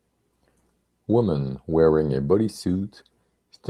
Woman wearing a bodysuit